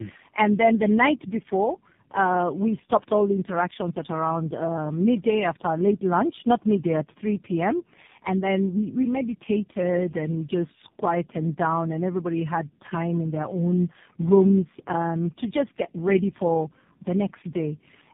And then the night before, uh, we stopped all the interactions at around uh, midday after late lunch, not midday at 3 p.m. And then we, we meditated and we just quietened down, and everybody had time in their own rooms um, to just get ready for the next day.